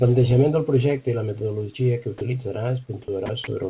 plantejament del projecte i la metodologia que utilitzarà es puntuarà sobre